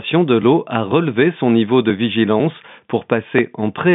de l'eau a relevé son niveau de vigilance pour passer en